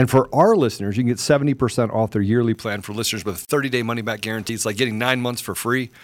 And for our listeners, you can get 70% off their yearly plan for listeners with a 30 day money back guarantee. It's like getting nine months for free.